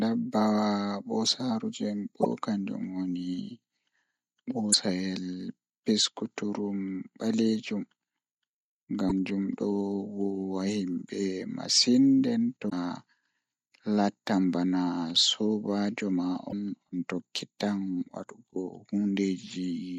Ndabbawa boosaru jei mi buri kanjum bosayel peskuturum baleejum ngam kanjum do don voowa himbe masin nden to ma lattan bana sobaajo ma tokkan wodugo hunndeeji